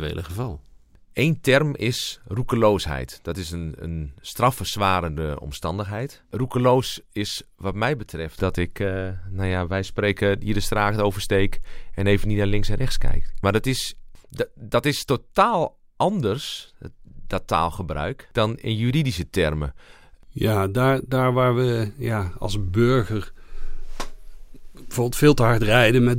geval. Eén term is roekeloosheid. Dat is een, een strafverzwarende omstandigheid. Roekeloos is wat mij betreft dat ik, eh, nou ja, wij spreken hier de straat oversteek en even niet naar links en rechts kijk. Maar dat is, dat is totaal anders, dat taalgebruik, dan in juridische termen. Ja, daar, daar waar we ja, als burger bijvoorbeeld veel te hard rijden met